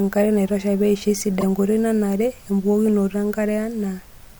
enkare naitosha pee eisho esidai. Tenkoitoi nanre embukokinoto enkare anaa